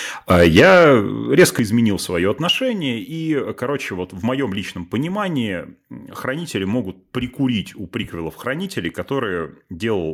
а я резко изменил свое отношение, и, короче, вот в моем личном понимании хранители могут прикурить у приквелов хранителей, которые делал